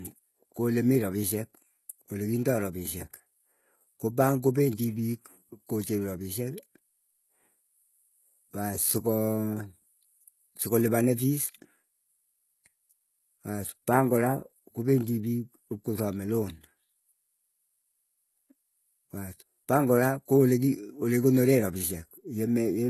ko olemii rapisyek, olekindoo rapisyek. Koo bank kopendii piiki kipkocheru rapisyeki sikolipanee fees, pas bank kora kopendii pik kikosome loan. Paas bank kora koolekikonoree rapisyek yemeche ikonor